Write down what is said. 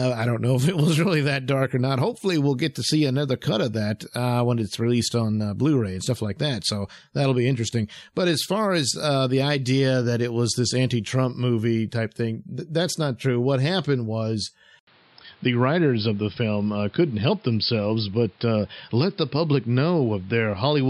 uh, I don't know if it was really that dark or not. Hopefully, we'll get to see another cut of that uh, when it's released on uh, Blu-ray and stuff like that. So that'll be interesting. But as far as uh, the idea that it was this anti-Trump movie type thing, th- that's not true. What happened was the writers of the film uh, couldn't help themselves but uh, let the public know of their Hollywood